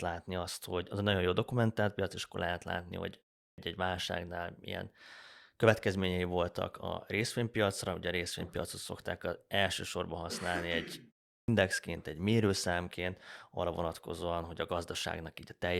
látni azt, hogy az a nagyon jó dokumentált piac, és akkor lehet látni, hogy egy-egy válságnál milyen következményei voltak a részvénypiacra, ugye a részvénypiacot szokták elsősorban használni egy indexként, egy mérőszámként arra vonatkozóan, hogy a gazdaságnak így a